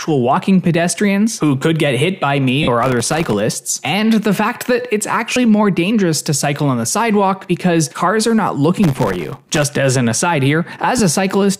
actual walking pedestrians who could get hit by me or other cyclists, and the fact that it's actually more dangerous to cycle on the sidewalk because cars are not looking for you. Just as an aside here, as a cyclist